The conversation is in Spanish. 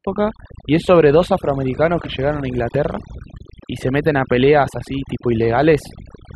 época, y es sobre dos afroamericanos que llegaron a Inglaterra y se meten a peleas así tipo ilegales